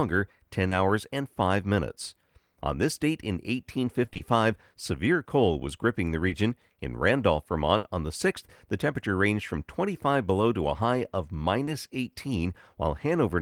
longer, 10 hours and 5 minutes. On this date in 1855, severe cold was gripping the region. In Randolph, Vermont, on the 6th, the temperature ranged from 25 below to a high of minus 18, while Hanover,